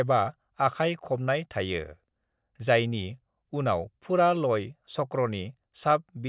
एबा आखाइ खबनाय थायो, जायनि उनाव फुरा लय चक्रनि साब-बीटफोरखौ